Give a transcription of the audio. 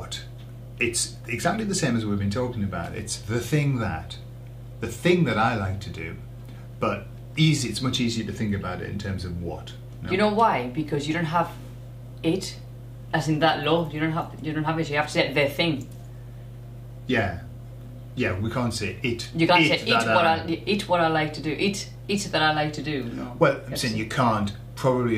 It's exactly the same as we've been talking about. It's the thing that, the thing that I like to do, but easy. It's much easier to think about it in terms of what. No? You know why? Because you don't have it as in that law, You don't have you don't have it. You have to say the thing. Yeah, yeah. We can't say it. You can't it say it. What I, um, I it what I like to do. It it that I like to do. No. Well, I'm saying you can't. Probably